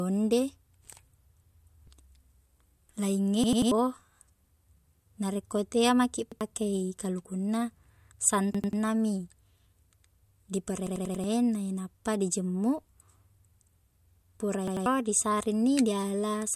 onde-onde laingngero narekko tea maki pake i kalukunna santanna mi dipereng wae nainappa dijemmu pura ero disaring ni diala